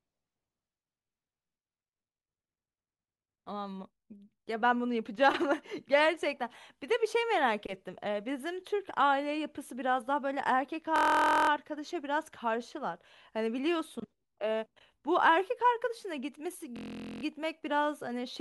Aman. Ya ben bunu yapacağım gerçekten. Bir de bir şey merak ettim. Ee, bizim Türk aile yapısı biraz daha böyle erkek arkadaşa biraz karşılar. Hani biliyorsun e, bu erkek arkadaşına gitmesi gitmek biraz hani